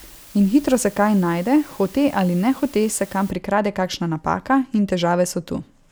In hitro se kaj najde, hote ali nehote se kam prikrade kakšna napaka, in težave so tu.